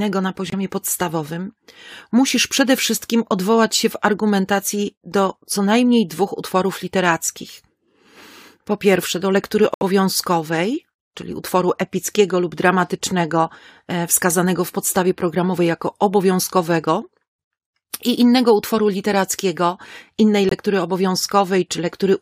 na poziomie podstawowym, musisz przede wszystkim odwołać się w argumentacji do co najmniej dwóch utworów literackich. Po pierwsze, do lektury obowiązkowej, czyli utworu epickiego lub dramatycznego, e, wskazanego w podstawie programowej jako obowiązkowego, i innego utworu literackiego, innej lektury obowiązkowej, czy lektury